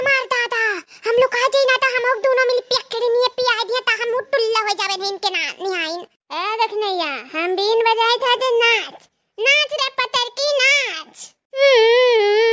हमार दादा हम लोग आ जाई ना तो हम लोग दोनों मिल पेकड़ी नहीं पिया दिया तो हम टुल्ला हो जावे नहीं के ना नहीं आई ए देख नैया हम बीन बजाए था दे नाच नाच रे पतर की नाच हम्म